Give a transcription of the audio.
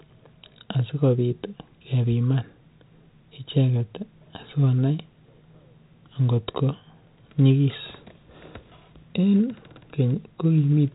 asikopit kepiman icheget ssikonai angotko nyigis. En keny ko kimiten